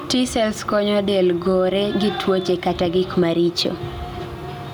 T cells konyo del gore gi tuoche kata gik maricho